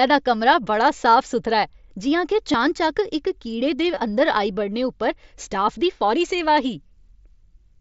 दा कमरा बड़ा साफ सुथरा ऐ, जि'यां के चान चक्क इक कीड़े अंदर आई बड़ने उप्पर स्टाफ दी फौरी सेवा ही।